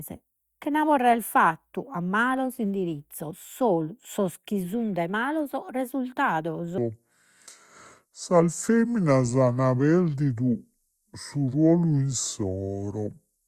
chena porrere fattu a malos indirizzos sos chi sun de malos resultados. Sas feminas an perdidu su rolu insoro,